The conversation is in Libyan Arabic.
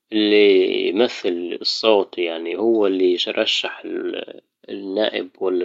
اللي يمثل الصوت يعني هو اللي يرشح النائب ولا